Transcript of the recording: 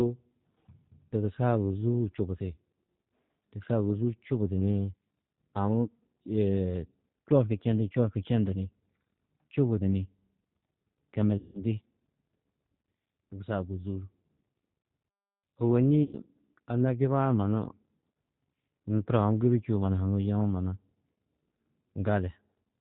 dugusa ôguzuu hu čubudi, dugusa ôguzuu čubudu ni aũ yê čoorku čendĩ, čoorku čendu ni čubudu ni kemelčindi, dugusa ôguzuu hu. Ôwonni anna giba-ã mannu yunu turo aũ gibi čûwo mannu haŋuũ yewo mannu gali,